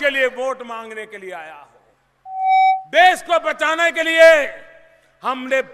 के लिए वोट मांगने के लिए आया हो देश को बचाने के लिए हमने